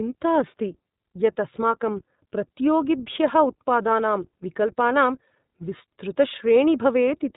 चिन्ता अस्ति यत् अस्माकं प्रतियोगिभ्यः उत्पादानां विकल्पानां विस्तृतश्रेणी भवेत् इति।